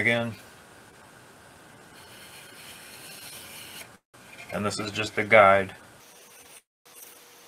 again. And this is just a guide.